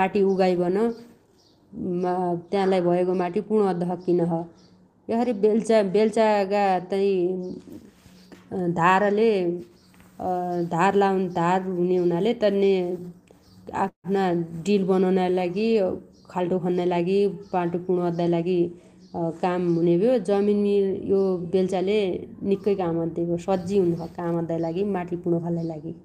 माटी उगाइबन तालाइ भयागो माटी पुणो अद्द सक्किनोछ । यसरी बेल्चागा तै धारले धार लाउने हुने हुनाले तन्ने आफ्ना डिल बनाउनाइ लागि खाल्डो खन्नाइ लागि माटो पुणो अद्दाइ लागि काम हुनेभ्यो जमिनमी यो बेल्चाले निक्कै काम अद्देभ्यो । सज्जी हुनोछ काम अद्दाइ लागि माटी पुणो फाल्लाइ लागि